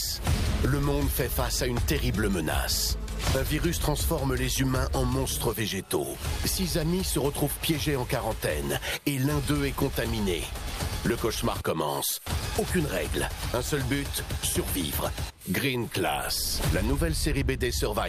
Le monde fait face à une terrible menace. Un virus transforme les humains en monstres végétaux. Six amis se retrouvent piégés en quarantaine et l'un d'eux est contaminé. Le cauchemar commence. Aucune règle, un seul but, survivre. Green Class, la nouvelle série BD